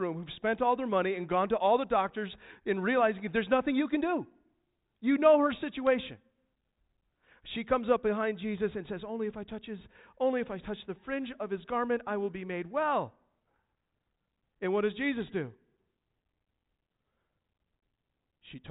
room who've spent all their money and gone to all the doctors and realizing there's nothing you can do. You know her situation. She comes up behind Jesus and says, "Only if I touches, only if I touch the fringe of his garment, I will be made well." And what does Jesus do? She